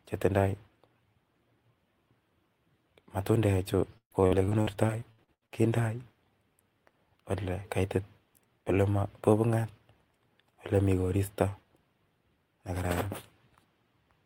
chetindoo, matundechu ko elekikonoorto kindoi olekaitit ole mi koristo